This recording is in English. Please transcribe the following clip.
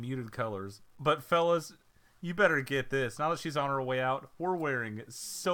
muted colors. But fellas, you better get this. Now that she's on her way out, we're wearing so